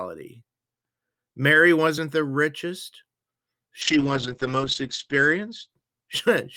Mary wasn't the richest. She wasn't the most experienced.